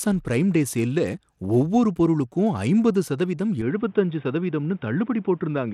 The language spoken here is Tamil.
பிரைம் டே சேல்ல ஒவ்வொரு பொருளுக்கும் ஐம்பது சதவீதம் எழுபத்து அஞ்சு சதவீதம்னு தள்ளுபடி போட்டிருந்தாங்க,